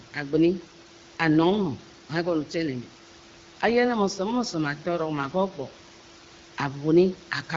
agɨni amumg mo. wamgẹ ẹgọnọ utu-e- e̱ne̱ne̱b aye̱ne̱ ọsọm ma ọsọm ato ọrọk ma ga ọgḅọ agbɨni akat